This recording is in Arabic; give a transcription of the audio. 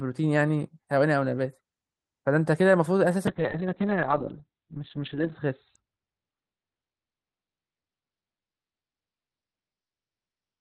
بروتين يعني حيواني او نباتي فده انت كده المفروض اساسك اساسك هنا عضل مش مش اللي انت تخس